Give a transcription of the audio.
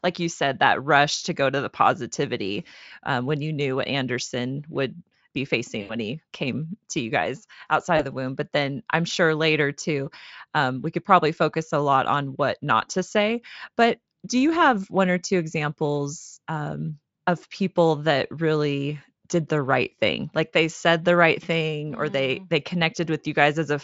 like you said that rush to go to the positivity um, when you knew what Anderson would be facing when he came to you guys outside the womb. But then I'm sure later too, um, we could probably focus a lot on what not to say. But do you have one or two examples um, of people that really did the right thing like they said the right thing or they mm-hmm. they connected with you guys as a